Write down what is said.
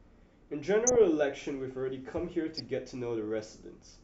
in General Election we've already come here to get to know the residents